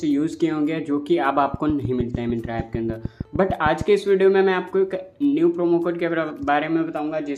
use किए होंगे जो कि अब आपको नहीं मिलते हैं मिंत्रा ऐप के अंदर बट आज के इस वीडियो में मैं आपको एक न्यू प्रोमो कोड के बारे में बताऊँगा